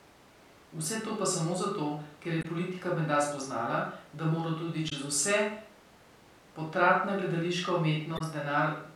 Vse to pa samo zato, ker je politika menda spoznala, da mora tudi čez vse potratna gledališka umetnost denar